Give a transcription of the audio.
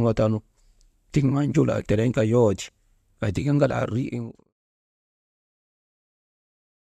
torŋootaanu, tiŋ an njulaa tenen kaa yowoo ti, aa tika «hesitation» aa tika ŋalaa owlik taraataanu, kay wurŋan hay owlik